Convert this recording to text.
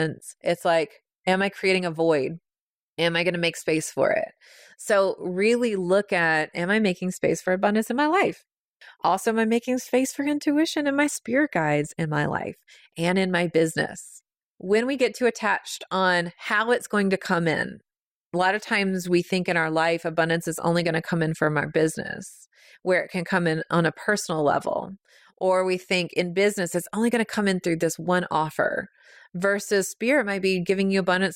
It's like, am I creating a void? Am I going to make space for it? So, really look at am I making space for abundance in my life? Also, am I making space for intuition and my spirit guides in my life and in my business? When we get too attached on how it's going to come in, a lot of times we think in our life abundance is only going to come in from our business, where it can come in on a personal level. Or we think in business, it's only going to come in through this one offer versus spirit might be giving you abundance